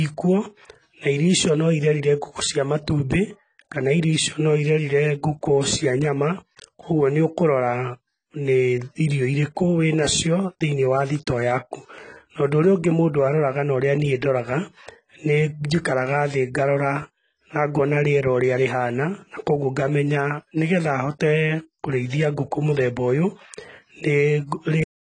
ikuo, na irio icio no irerire ngũkũ cia matumbĩ, kana irio ico no irerire ngũkũ cia nyama, kuoguo nĩũkũrora nĩ irio irĩkũ wĩnacio, thĩiniĩ wa thitoo yaku. Na ũndũ ũrĩa ũngĩ mũndũ aroraga na ũrĩa niĩ ndoraga, nĩnjikaraga thĩ ngarora na ngona rĩera ũrĩa rĩhana, na kuoguo ngamenya, nĩgetha hote kũrĩithia ngũkũ mũthemba ũyũ, nĩ rĩera